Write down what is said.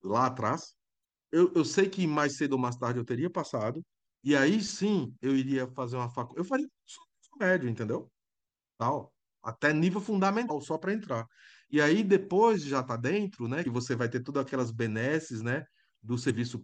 Lá atrás. Eu, eu sei que mais cedo ou mais tarde eu teria passado, e aí sim eu iria fazer uma faculdade. Eu faria curso médio, entendeu? tal, até nível fundamental, só para entrar. E aí depois já tá dentro, né, você vai ter todas aquelas benesses, né, do serviço